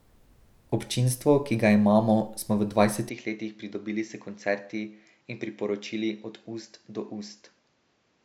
Občinstvo, ki ga imamo, smo v dvajsetih letih pridobili s koncerti in priporočili od ust do ust.